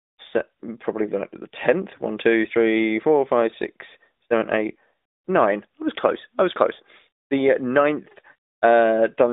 set, probably the, 10th. five, six, seven, eight, nine. I was close. I was close. The ninth uh,